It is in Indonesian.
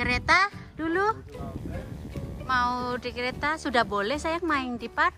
kereta dulu? Mau di kereta? Sudah boleh saya main di park?